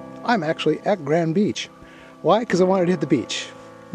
I'm actually at Grand Beach. Why? Because I wanted to hit the beach. No,